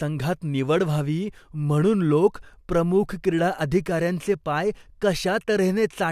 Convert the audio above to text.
संघात निवड व्हावी म्हणून लोक प्रमुख क्रीडा अधिकार्यांचे पाय कशा तऱ्हेने